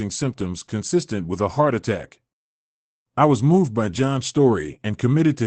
symptoms consistent with a heart attack. I was moved by John's story and committed to